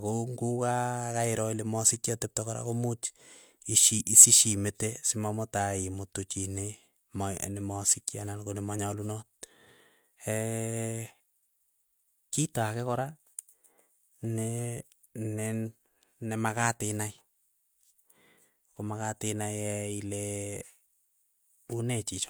Ako ngokaa kairo ile masikchi atepto kora komuuch isi isishimete simamutai imutu chii ne ma masikchi anan ko nemanyalunot. kito agee kora nemakat inai komakat inai ile unee chicho,